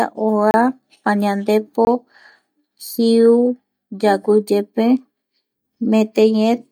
oa pañandepo siu yaguiyepe meteieta